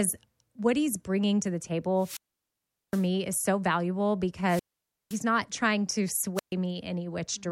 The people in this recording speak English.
what he's bringing to the table, me, is so valuable because not trying to sway me any which mm-hmm.